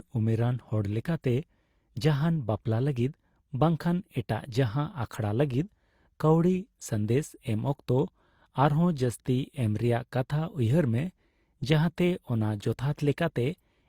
ᱩᱢᱮᱨᱟᱱ ᱦᱚᱲ ᱞᱮᱠᱟᱛᱮ ᱡᱟᱦᱟᱸᱱ ᱵᱟᱯᱽᱞᱟ ᱞᱟᱹᱜᱤᱫ ᱵᱟᱝᱠᱷᱟᱱ ᱮᱴᱟᱜ ᱡᱟᱦᱟᱸ ᱟᱠᱷᱲᱟ ᱞᱟᱹᱜᱤᱫ ᱠᱟᱹᱣᱰᱤ ᱥᱟᱸᱫᱮᱥ ᱮᱢ ᱚᱠᱛᱚ, ᱟᱨᱦᱚᱸ ᱡᱟᱹᱥᱛᱤ ᱮᱢ ᱨᱮᱭᱟᱜ ᱠᱟᱛᱷᱟ ᱩᱭᱦᱟᱹᱨ ᱢᱮ ᱡᱟᱦᱟᱛᱮ ᱚᱱᱟ ᱡᱚᱛᱷᱟᱛ ᱞᱮᱠᱟᱛᱮ